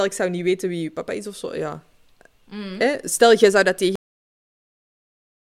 ik zou niet weten wie je papa is of zo. Ja. Mm. Eh, stel jij zou dat tegen